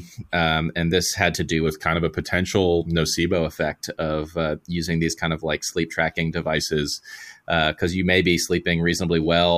Um, and this had to do with kind of a potential nocebo effect of uh, using these kind of like sleep tracking devices because uh, you may be sleeping reasonably well.